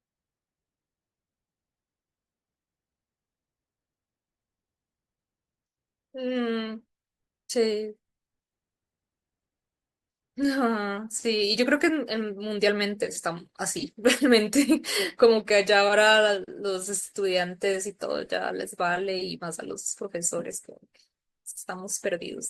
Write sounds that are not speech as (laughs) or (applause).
mm, sí. (laughs) Ajá, sí, y yo creo que en- en- mundialmente están así, (laughs) realmente, como que allá ahora los estudiantes y todo ya les vale y más a los profesores, como que estamos perdidos, (laughs)